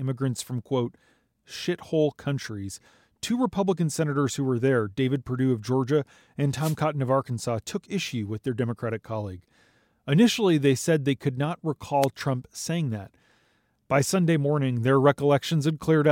immigrants from, quote, shithole countries, two Republican senators who were there, David Perdue of Georgia and Tom Cotton of Arkansas, took issue with their Democratic colleague. Initially, they said they could not recall Trump saying that. By Sunday morning, their recollections had cleared